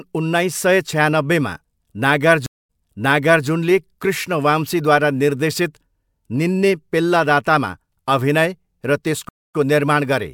उन्नाइस सय छयानब्बेमा, नागार्जुनले कृष्ण वाम्सीद्वारा निर्देशित निन्ने पेल्लादातामा अभिनय र त्यसको निर्माण गरे।